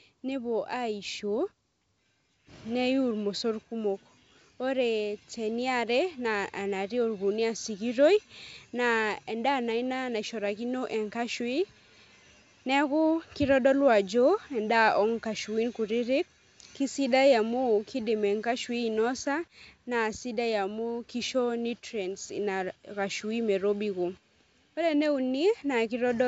nepuo aisho neyiu irmosor kumok, ore eniare na anatii orkunia sikitoi na endaa naa naishorakino enkashui neakubkitodilu ajo endaa onkashuin kutitik na kesidai amu kidim enkashui ainoisa na sidai nutrients inakashui metobiko, ore eneuni na kitadolu